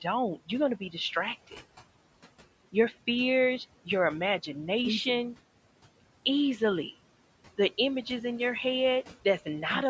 don't, you're going to be distracted. Your fears, your imagination easily, easily. the images in your head that's not